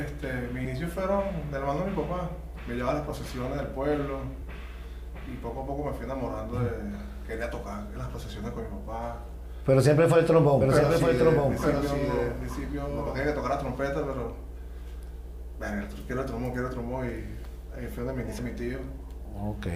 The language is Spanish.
este, mis inicios fueron de la de mi papá. Me llevaba a las procesiones del pueblo y poco a poco me fui enamorando de... Quería tocar en las procesiones con mi papá. Pero siempre fue el trombón. Pero sí, desde el principio mi papá quería que tocara trompeta, pero... Bueno, quiero el trombón, quiero el trombón y ahí fue donde me inicié mi tío Ok.